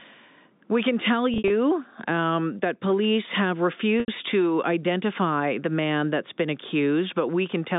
We can tell you um, that police have refused to identify the man that's been accused, but we can tell